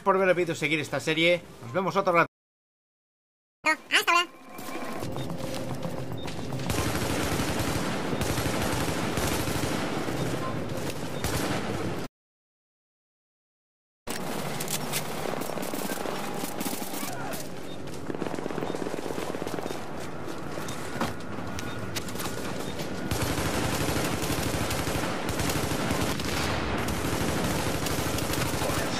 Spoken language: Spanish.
por ver el seguir esta serie. Nos vemos otro rato. Hasta ahora.